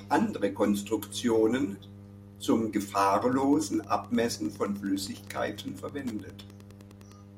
andere Konstruktionen zum gefahrlosen Abmessen von Flüssigkeiten verwendet.